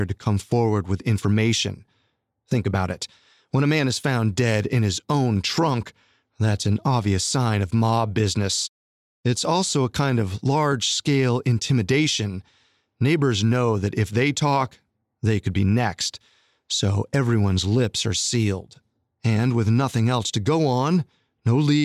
to come forward with information. Think about it. When a man is found dead in his own trunk, that's an obvious sign of mob business. It's also a kind of large scale intimidation. Neighbors know that if they talk, they could be next, so everyone's lips are sealed. And with nothing else to go on, no